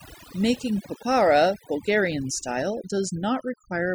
Making "popara" Bulgarian style does not require